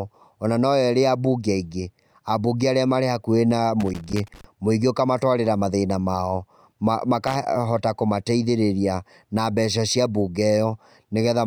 O na nĩyo ĩrĩ abunge aingĩ, abunge arĩa marĩ hakuhĩ na mũingĩ, mũingĩ ũkamatwarĩra mathĩna mao, makahota kũmateithĩrĩria na mbeca cia mbunge ĩyo nĩgetha